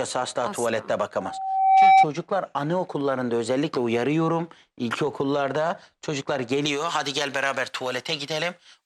asla, asla. tuvalette bakamaz. Çünkü çocuklar anaokullarında özellikle uyarıyorum. İlkokullarda çocuklar geliyor. Hadi gel beraber tuvalete gidelim.